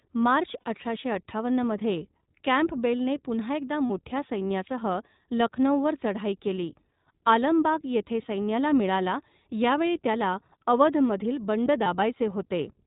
मार्च अठराशे अठ्ठावन्न मध्ये, कॅम्पबेलने पुन्हा एकदा मोठ्या सैन्यासह लखनौवर चढाई केली, आलमबाग येथे सैन्याला मिळाला, यावेळी त्याला अवधमधील बंड दाबायचे होते.